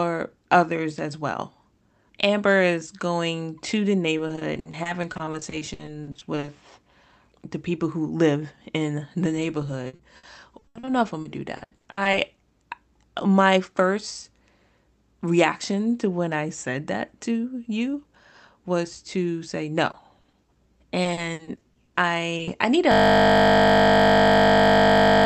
for others as well. Amber is going to the neighborhood and having conversations with the people who live in the neighborhood. I don't know if I'm gonna do that. I my first reaction to when I said that to you was to say no. And I I need to